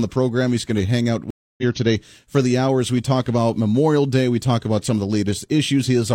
the program. He's going to hang out with here today for the hours. We talk about Memorial Day. We talk about some of the latest issues. He is